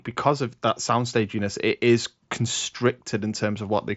because of that soundstaginess, it is constricted in terms of what they